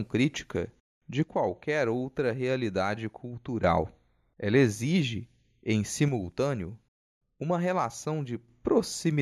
crítica de qualquer outra realidade cultural. Ela exige, em simultâneo, uma relação de proximidade